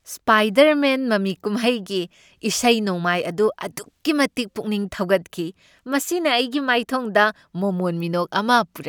Spider-Man ꯃꯃꯤ ꯀꯨꯝꯍꯩꯒꯤ ꯏꯁꯩ ꯅꯣꯡꯃꯥꯏ ꯑꯗꯨ ꯑꯗꯨꯛꯀꯤ ꯃꯇꯤꯛ ꯄꯨꯛꯅꯤꯡ ꯊꯧꯒꯠꯈꯤ, ꯃꯁꯤꯅ ꯑꯩꯒꯤ ꯃꯥꯏꯊꯣꯡꯗ ꯃꯣꯃꯣꯟ ꯃꯤꯅꯣꯛ ꯑꯃ